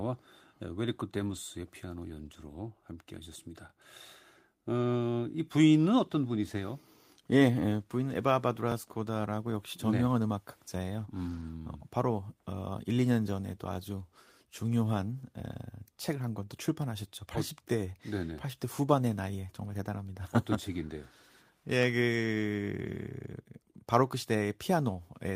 웨리크 데무스의 피아노 연주로 함께 하셨습니다. 어, 이 부인은 어떤 분이세요? 예, 예 부인 에바 바두라스코다라고 역시 저명한 네. 음악학자예요. 음. 어, 바로 어, 1, 2년 전에도 아주 중요한 에, 책을 한권또 출판하셨죠. 80대, 어, 80대 후반의 나이에 정말 대단합니다. 어떤 책인데요? 예, 그 바로크 시대의 피아노에 대해